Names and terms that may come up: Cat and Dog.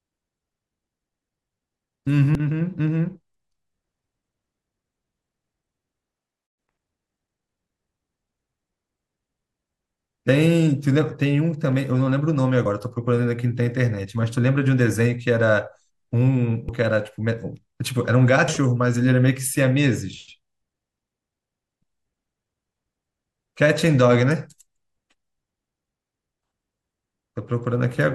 Uhum, uhum, uhum. Tem, tu lembra- tem um também, eu não lembro o nome agora, tô procurando aqui na internet, mas tu lembra de um desenho que era um, que era, tipo, me- tipo, era um gato cachorro, mas ele era meio que siameses? Cat and Dog, né? Tô procurando aqui